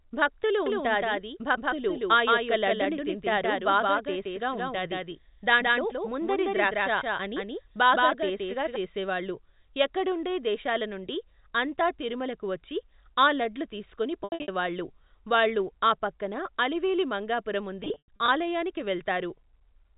భక్తులు ఉంటాది భక్తులు ఆ యొక్క లడ్డుని తింటారు బాగా టేస్ట్గా ఉంటాది, దాంట్లో ముందరి ద్రాక్షఅని బాగా టేస్ట్గా చేసేవాళ్ళు. ఎక్కడుండే దేశాల నుండి అంతా తిరుమలకి వచ్చి ఆ లడ్లు తీసుకొని పోయేవాళ్ళు. వాళ్ళు ఆ పక్కన అలివేలి మంగాపురం ఉంది, ఆలయానికి వెళ్తారు.